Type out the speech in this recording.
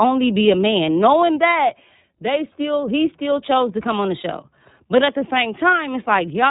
only be a man, knowing that they still he still chose to come on the show. But at the same time, it's like y'all